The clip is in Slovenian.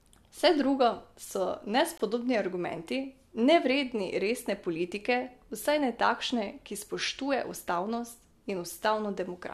Vse drugo so nespodobni argumenti, nevredni resne politike, vsaj ne takšne, ki spoštuje ustavnost in ustavno